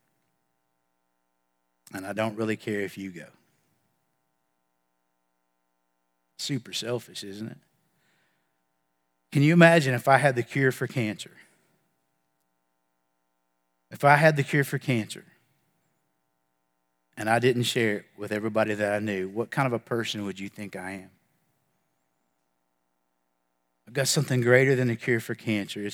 and I don't really care if you go. Super selfish, isn't it? Can you imagine if I had the cure for cancer? If I had the cure for cancer and I didn't share it with everybody that I knew, what kind of a person would you think I am? I've got something greater than the cure for cancer. It's